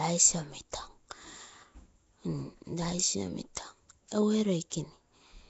rice omitom rice omitom egu ee. Loikene